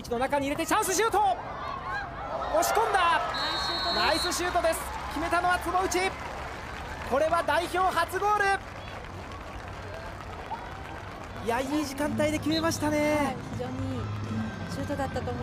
一度中に入れてチャンスシュート押し込んだナイスシュートです決めたのは坪内これは代表初ゴールいやいい時間帯で決めましたね、はい、非常にシュートだったと思